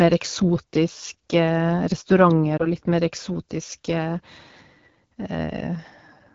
mer eksotiske restauranter og litt mer eksotiske